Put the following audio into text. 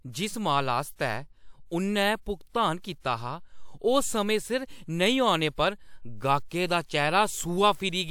जिस मालै आस्तै उʼन्नै भुगतान कीता हा, ओह् समें सिर नेईं औने पर गाह्कै दा चेह्‌रा सूहा फिरी